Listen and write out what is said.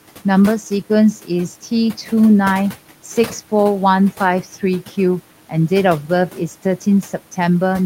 number sequence is T two nine six four one five three Q and date of birth is thirteen September